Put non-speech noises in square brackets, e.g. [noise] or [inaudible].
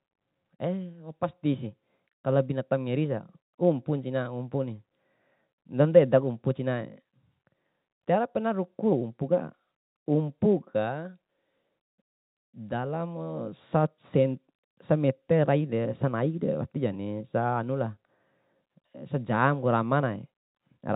[hesitation] kalo binata mangeri sa, umpu cina umpu ni, ndomda edaku umpu cinae, tiwara perna ruku umpu ka. Umpu ka dalam [hesitation] sasen sameter rainde sanai de watijani sa hanulah, sejam rama nai,